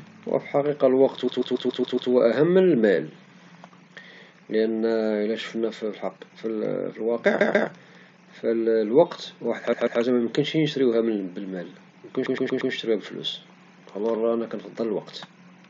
وفي الحقيقة الوقت هو أهم من المال لأن الى شوفنا في الواقع فالوقت هو واحد الحاجة لي ميمكنش نشريوها بالفلوس، ألور أنا كنفضل الوقت.